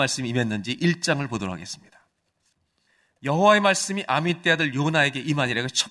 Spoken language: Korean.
말씀이 임했는지 1장을 보도록 하겠습니다. 여호와의 말씀이 아미떼 아들 요나에게 임한이라고 첫